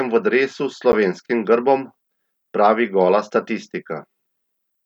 v dresu s slovenskim grbom, pravi gola statistika.